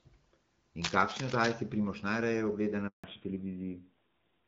In kakšne oddaje si Primož najraje ogleda na naši televiziji?